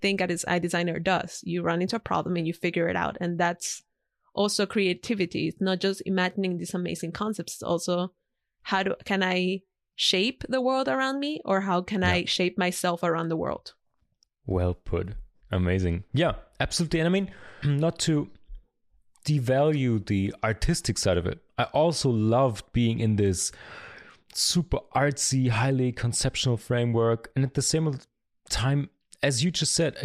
think a, des- a designer does. You run into a problem and you figure it out. And that's also creativity. It's not just imagining these amazing concepts. It's also how do, can I shape the world around me or how can yeah. I shape myself around the world? Well put. Amazing. Yeah, absolutely. And I mean, not to devalue the artistic side of it. I also loved being in this super artsy, highly conceptual framework. And at the same time, as you just said,